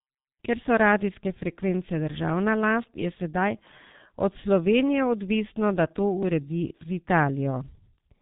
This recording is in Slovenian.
Ker so radijske frekvence državna last, je sedaj od Slovenije odvisno, da to uredi z Italijo.